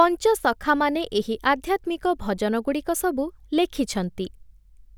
ପଞ୍ଚସଖାମାନେ ଏହି ଆଧ୍ୟାତ୍ମିକ ଭଜନଗୁଡ଼ିକ ସବୁ ଲେଖିଛନ୍ତି ।